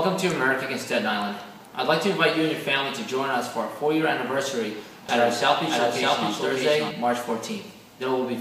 welcome to AmeriKick Staten Island. I'd like to invite you and your family to join us for our four-year anniversary at our South Beach location on Thursday, March 14th. There will be